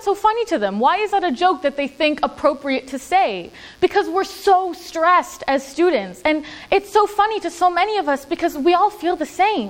so funny to them? Why is that a joke that they think appropriate to say? Because we're so stressed as students. And it's so funny to so many of us because we all feel the same.